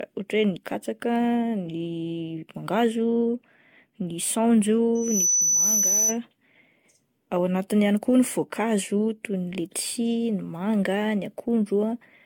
ohatra hoe ny katsaka, ny mangahazo, ny saonjo, ny vomanga. Ao anatiny ihany koa ny voankazo toy ny letisy ny manga, ny akondro